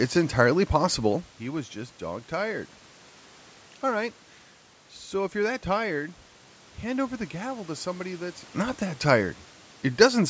it's entirely possible he was just dog tired. All right, so if you're that tired, hand over the gavel to somebody that's not that tired. It doesn't